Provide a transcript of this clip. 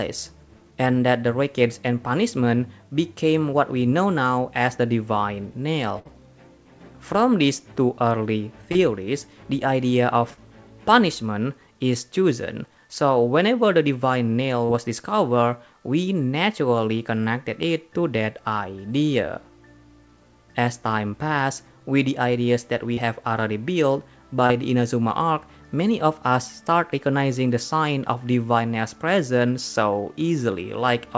palace and that the records and punishment became what we know now as the divine nail. From these two early theories, the idea of punishment is chosen, so whenever the divine nail was discovered, we naturally connected it to that idea. As time passed, with the ideas that we have already built by the Inazuma arc Many of us start recognizing the sign of divineness presence so easily, like